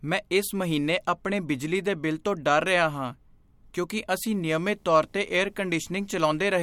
ਮੈਂ ਇਸ ਮਹੀਨੇ ਆਪਣੇ ਬਿਜਲੀ ਦੇ ਬਿੱਲ ਤੋਂ ਡਰ ਰਿਹਾ ਹਾਂ, ਕਿਉਂਕਿ ਅਸੀਂ ਨਿਯਮਿਤ ਤੌਰ 'ਤੇ ਏਅਰ ਕੰਡੀਸ਼ਨਿੰਗ ਚਲਾਉਂਦੇ ਰਹੇ